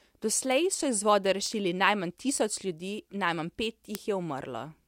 Doslej so iz vode rešili najmanj tisoč ljudi, najmanj pet jih je umrlo.